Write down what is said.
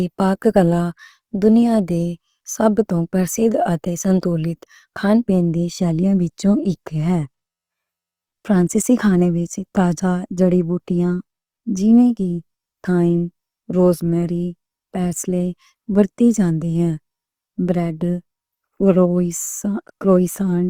پاک کلا دنیا دی سب تو پیچیدہ اتے سنکلت کھان پین دیاں شیلیاں وچ اک ہے۔ فرانسیسی کھانے وچ تازہ جڑی بوٹیاں جیویں تھائم، روزمیری، پارسلے ورتی جاندیاں ہن۔ بریڈ